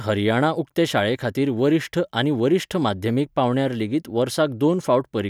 हरियाणा उक्ते शाळे खातीर वरिश्ठ आनी वरिश्ठ माध्यमीक पांवड्यार लेगीत वर्साक दोन फावट